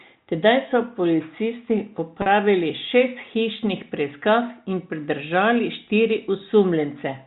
Tedaj so policisti opravili šest hišnih preiskav in pridržali štiri osumljence.